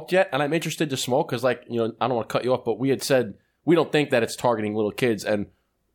yet, and I'm interested to smoke because, like, you know, I don't want to cut you off, but we had said we don't think that it's targeting little kids, and